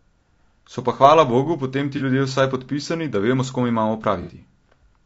So pa, hvala bogu, potem ti ljudje vsaj podpisani, da vemo, s kom imamo opraviti.